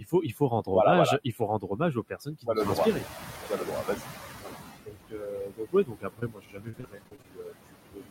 faut. Il faut rendre hommage. Il faut rendre hommage aux personnes qui nous ont inspirés. Tout à tu as le droit. Vas-y. Voilà. Donc, euh, donc ouais. Donc après, moi, j'ai jamais fait réellement du, euh, du, gros niveau, on